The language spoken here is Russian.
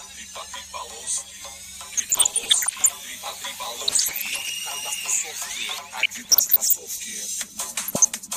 три по три полоски, три полоски, три по три полоски, адидас кроссовки, адидас кроссовки,